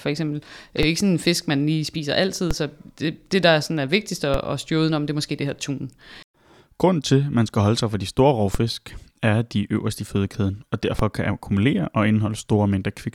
for eksempel. Det er ikke sådan en fisk, man lige spiser altid, så det, det der sådan er vigtigst at, at styre om, det er måske det her tun. Grunden til, at man skal holde sig for de store rovfisk, er de øverst i fødekæden, og derfor kan akkumulere og indeholde store mængder kviksøl,